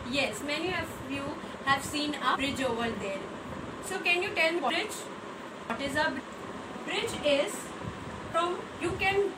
Yes, many of you have seen a bridge over there. So can you tell me what is a bridge? Bridge is from you can